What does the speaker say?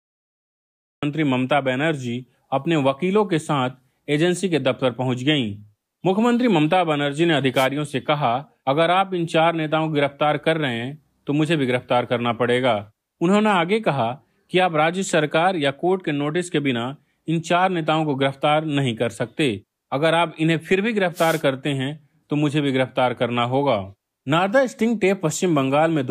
कार्रवाई मुख्यमंत्री ममता बनर्जी अपने वकीलों के साथ एजेंसी के दफ्तर पहुंच गईं। मुख्यमंत्री ममता बनर्जी ने अधिकारियों से कहा अगर आप इन चार नेताओं को गिरफ्तार कर रहे हैं तो मुझे भी गिरफ्तार करना पड़ेगा उन्होंने आगे कहा कि आप राज्य सरकार या कोर्ट के नोटिस के बिना इन चार नेताओं को गिरफ्तार नहीं कर सकते अगर आप इन्हें फिर भी गिरफ्तार करते हैं तो मुझे भी गिरफ्तार करना होगा नारदा स्टिंग टेप पश्चिम बंगाल में